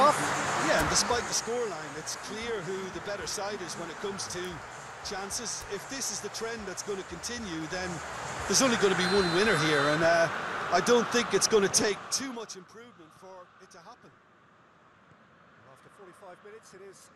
half? Yeah, and despite the scoreline, it's clear who the better side is when it comes to chances. If this is the trend that's going to continue, then there's only going to be one winner here, and uh, I don't think it's going to take too much improvement for it to happen. after 45 minutes, it is